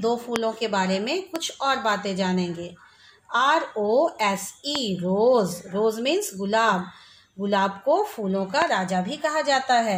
दो फूलों के बारे में कुछ और बातें जानेंगे R O S E e, rose rose means गुलाब गुलाब को फूलों का राजा भी कहा जाता है